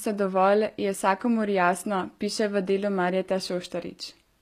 dovolj, je vsakomur jasno, piše v Delu Marjeta Šoštarič.